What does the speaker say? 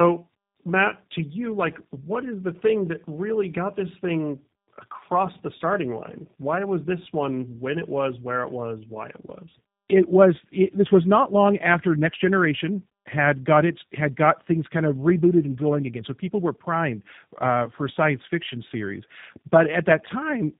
so matt to you like what is the thing that really got this thing across the starting line why was this one when it was where it was why it was it was it, this was not long after next generation had got it had got things kind of rebooted and going again. So people were primed uh, for science fiction series, but at that time